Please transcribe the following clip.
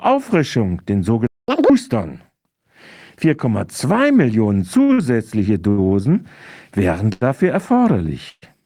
Auffrischung, den sogenannten Boostern. 4,2 Millionen zusätzliche Dosen wären dafür erforderlich.